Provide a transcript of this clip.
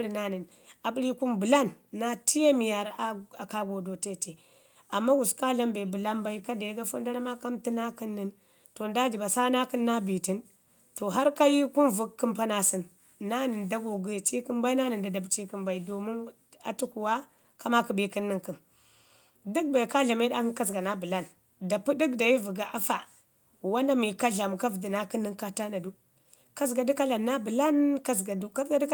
naa nən, aa bəri ii kun bəlan naa tiye mi waarra ka godete tu. Amma gusku ka dlam be bəlam bai ka de ramu ma ka mətu naa kəm nən to nda jibo saana kən naa bi tən pa naa sən naa nən da gogeti kəm bai naa nən da dapci kəm bai domin atu kuwa ka maaki bi kəm nən kəm. Dək be kaa dlame ɗa kəm ka jəgo naa bəlan da pədək dayi vəgi afa, wana mu ka dlamu ka vədu naa kəm nən kaa taana du. ka zəga du ka dlama naa bəlam ka zəga du, ka zəga ko